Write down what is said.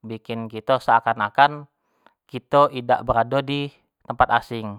bikin kito seakan-akan kito idak berado di tempat asing,